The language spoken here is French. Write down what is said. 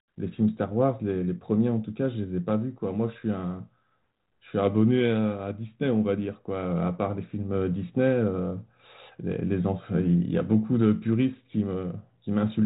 les films Star Wars. Les, les premiers, en tout cas, je les ai pas vus, quoi. Moi, je suis un, Je suis abonné à, à Disney, on va dire, quoi. À part les films euh, Disney, euh, les, les anciens- il y a beaucoup de puristes qui me, qui m'insulteraient,